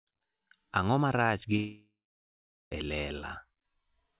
Ang'o marach gi e lela?